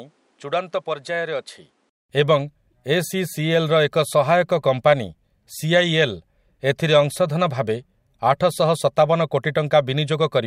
ଚୂଡ଼ାନ୍ତ ପର୍ଯ୍ୟାୟରେ ଅଛି ଏବଂ ଏସ୍ଇସିଏଲ୍‌ର ଏକ ସହାୟକ କମ୍ପାନୀ ସିଆଇଏଲ୍ ଏଥିରେ ଅଂଶଧନ ଭାବେ ଆଠଶହ ସତାବନ କୋଟି ଟଙ୍କା ବିନିଯୋଗ କରିବ